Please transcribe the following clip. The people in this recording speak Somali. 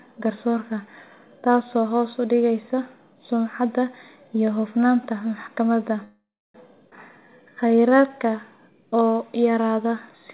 garsoorka, taasoo hoos u dhigaysa sumcadda iyo hufnaanta maxkamadda. Khayraadka oo yaraada